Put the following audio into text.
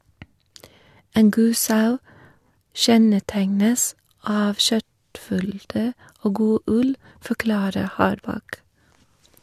- En god sau kjennetegnes av kjøttfylde og god ull, forklarer Harbakk.